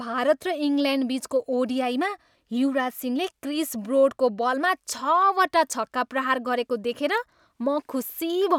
भारत र इङ्ल्यान्डबिचको ओडिआईमा युवराज सिंहले क्रिस ब्रोडको बलमा छवटा छक्का प्रहार गरेको देखेर म खुसी